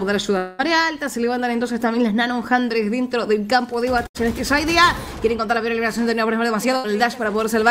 poder ayudar mare altas se le van dar entonces también las Nano Hundreds dentro del campo de batalla en este side A. Quieren contar la liberación de Neobres demasiado con el dash para poder salvarse.